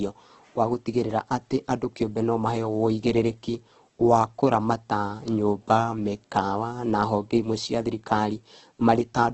wa gũtigĩrĩra atĩ andũ kĩũmbe no maheyo ũigĩrĩrĩki wa kũramata nyumba mĩkawa na honge imwe cia thirikari, marĩ ta